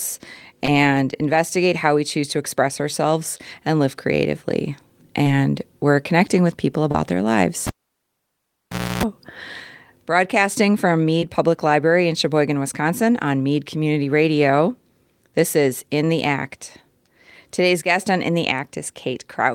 and investigate how we choose to express ourselves and live creatively. And we're connecting with people about their lives, show. Broadcasting from Mead Public Library in Sheboygan, Wisconsin on Mead Community Radio, this is In the Act. Today's guest on In the Act is Kate